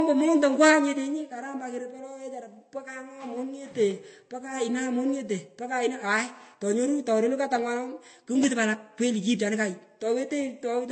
montongwa nyetenyu karam pat ngete ipo kayuna aay nyorunyi tokelu katangwa no kunguta pat lo kweli kikipchanu kayu towetoi ye tu